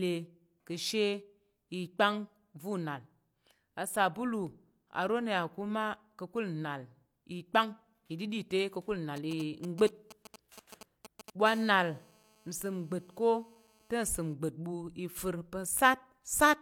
ile ka̱ she ipang va̱ nal asabulu aro na ya kuma kakul na ta ipang kaɗi te ka̱kul i-nal ngbət ɓu nal nsəm gbat ko te nsəm ngbət ifər pa̱ satsat